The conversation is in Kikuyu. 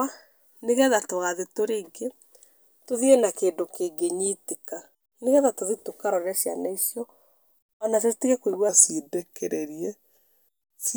nigetha tũgathiĩ tũrĩ aingĩ, tuthii na kĩndũ kĩngĩnyitĩka. Nĩgetha tũthiĩ tũkarore ciana icio, onacio citige kũigua ciĩ ndekererie,